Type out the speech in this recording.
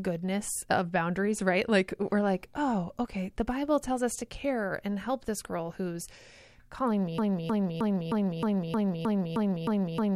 goodness of boundaries, right? Like, we're like, oh, okay, the Bible tells us to care and help this girl who's calling me